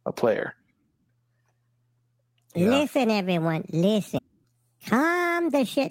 a player. Yeah. Listen, everyone, listen. Calm the shit